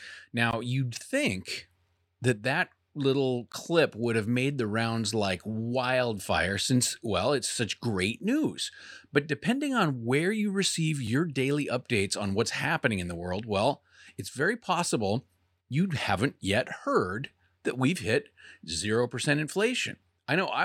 Now, you'd think that that little clip would have made the rounds like wildfire since, well, it's such great news. But depending on where you receive your daily updates on what's happening in the world, well, it's very possible you haven't yet heard that we've hit 0% inflation. I know I